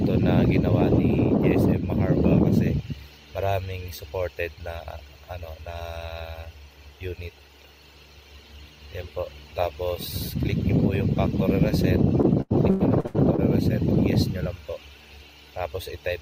to na ginawa ni JSM Maharba kasi maraming supported na ano na unit yan po tapos click nyo po yung factory reset pag click nyo ng factory reset yes nyo lang po tapos i-type